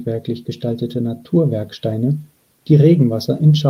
gestaltete Naturwerksteine, die Regenwasser in